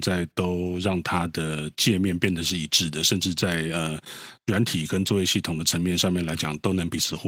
在都让它的界面变得是一致的，甚至在呃软体跟作业系统的层面上面来讲，都能彼此互